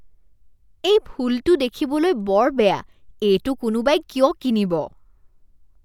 এই ফুলটো দেখিবলৈ বৰ বেয়া। এইটো কোনোবাই কিয় কিনিব?